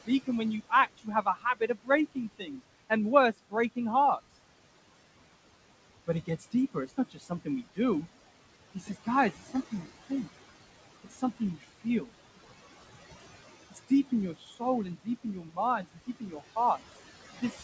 speak and when you act, you have a habit of breaking things and worse, breaking hearts. But it gets deeper. It's not just something we do. He says, guys, it's something you think, it's something you feel. It's deep in your soul and deep in your minds and deep in your hearts. This sin